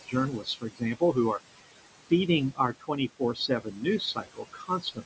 Journalists, for example, who are feeding our 24 7 news cycle constantly